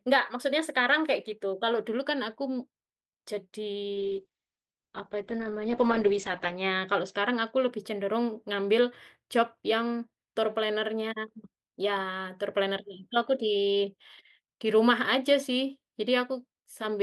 enggak, maksudnya sekarang kayak gitu. Kalau dulu kan aku m- jadi apa itu namanya pemandu wisatanya. Kalau sekarang aku lebih cenderung ngambil job yang tour planner-nya Ya, tour planner itu aku di di rumah aja sih. Jadi aku sambil